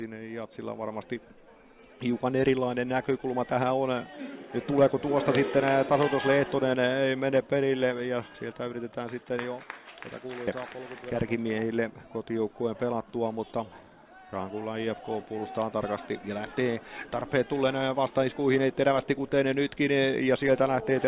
Tosin Jatsilla varmasti hiukan erilainen näkökulma tähän on nyt tuleeko tuosta sitten tasoitus Lehtonen, ei mene perille ja sieltä yritetään sitten jo kärkimiehille kotijoukkueen pelattua, mutta Rankulla IFK puolustaa tarkasti ja lähtee tarpeet tulleen vastaiskuihin terävästi kuten nytkin ja sieltä lähtee